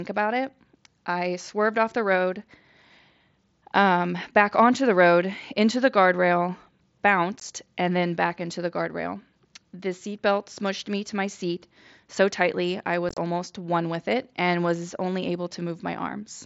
about it. I swerved off the road, um, back onto the road, into the guardrail, bounced, and then back into the guardrail. The seatbelt smushed me to my seat so tightly I was almost one with it and was only able to move my arms